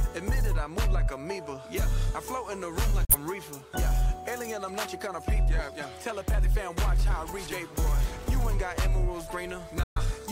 Admitted I move like amoeba. Yeah. I float in the room like I'm reefer. Yeah. Alien, I'm not your kind of people. Yeah. yeah. Telepathy fan, watch how I read J boy. You ain't got emeralds greener. Nah.